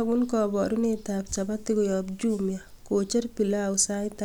koborunet ab japati koyop jumia kocher pilau sait